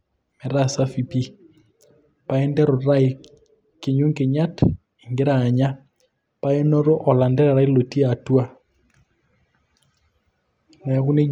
metaa safi pi, paa iinteru taa akinyu nkinyat igira anya, neeku nejia